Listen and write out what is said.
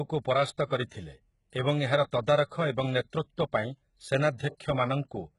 ପରାସ୍ତ କରିଥିଲେ ଏବଂ ଏହାର ତଦାରଖ ଏବଂ ନେତୃତ୍ୱ ପାଇଁ ସେନାଧ୍ୟକ୍ଷମାନଙ୍କୁ